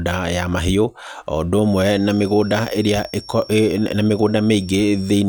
ya mahiũ, o ũndũ ũmwe na mĩgũnda ĩrĩa na mĩgũnda mĩingĩ thĩiniĩ